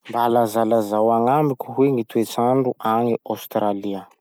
Mba lazalazao agnamiko hoe gny toetsandro agny Ostralia?